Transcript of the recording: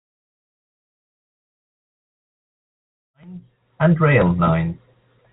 There are also code sharing agreements between airlines and rail lines.